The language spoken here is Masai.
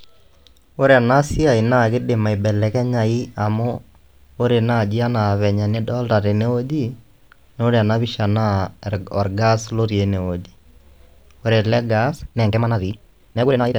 Ore enasiai, na kidim aibelekenyai amu ore naji enaa venye nidolta tenewoji, ore enapisha naa, orgas lotii enewoji. Ore ele gas, nenkima natii. Neeku ore nai